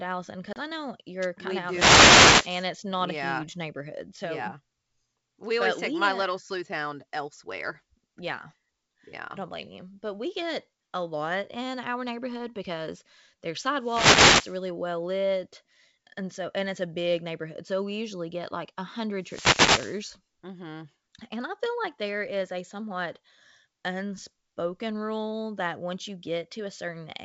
Allison, because I know you're kind of out in the country not. and it's not yeah. a huge neighborhood. So yeah, we always take we my get, little sleuth hound elsewhere. Yeah, yeah, I don't blame you. But we get a lot in our neighborhood because there's sidewalks. It's really well lit, and so and it's a big neighborhood. So we usually get like a hundred trick or treaters, mm-hmm. and I feel like there is a somewhat unspoken unspoken rule that once you get to a certain